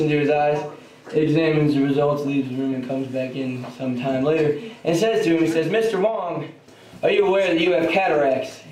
into his eyes, examines the results, leaves the room, and comes back in sometime later, and says to him, he says, "Mr. Wong, are you aware that you have cataracts?"